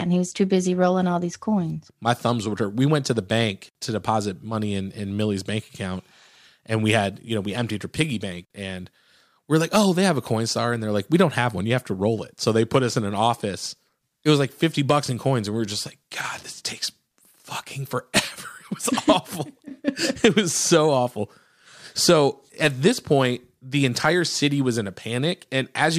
He was too busy rolling all these coins. My thumbs would hurt. We went to the bank to deposit money in in Millie's bank account, and we had you know we emptied her piggy bank, and we're like, oh, they have a coin star, and they're like, we don't have one. You have to roll it. So they put us in an office. It was like fifty bucks in coins, and we were just like, God, this takes fucking forever. It was awful. it was so awful. So at this point, the entire city was in a panic. And as you